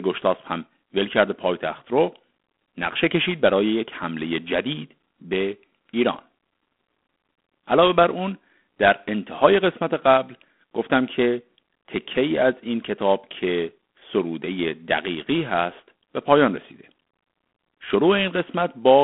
گشتاسپ هم ول کرده پایتخت رو نقشه کشید برای یک حمله جدید به ایران علاوه بر اون در انتهای قسمت قبل گفتم که تکی از این کتاب که سروده دقیقی هست به پایان رسیده شروع این قسمت با